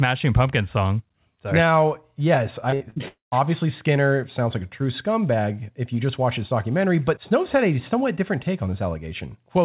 Smashing Pumpkins song. Sorry. Now, yes, I obviously Skinner sounds like a true scumbag if you just watch this documentary, but Snopes had a somewhat different take on this allegation. Quote